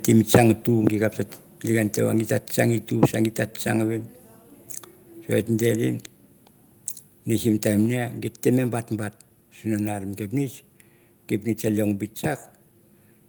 telikaran mi vonlon i tunng i tu wasa te git batbat kapnich a leong bit kutch